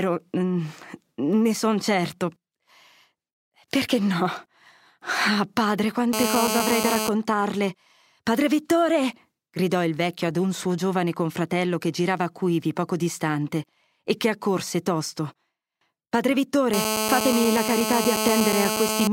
mm, ne son certo. Perché no? Ah, padre, quante cose avrei da raccontarle. Padre Vittore! gridò il vecchio ad un suo giovane confratello che girava a Cuivi poco distante e che accorse tosto. Padre Vittore, fatemi la carità di attendere a questi